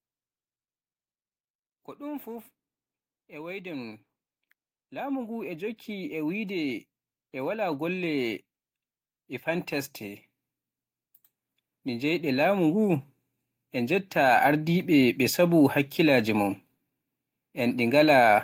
Ko ɗum fof e wayde noon, laamu nguu e jokki e wiyde e waɗa golle lfantaste, tee jaayɗe laamu nguu e njetta ardiiɓe ɓee sabu hakkillaaji mum en ɗi ngalaa